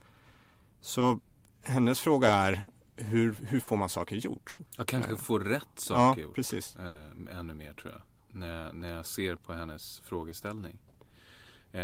så hennes fråga är hur, hur får man saker gjort? Jag kanske eh, får rätt saker ja, gjort. Precis. Eh, ännu mer tror jag. När, när jag ser på hennes frågeställning.